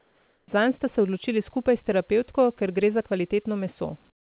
Zanj sta se odločili skupaj s terapevtko, ker gre za kvalitetno meso.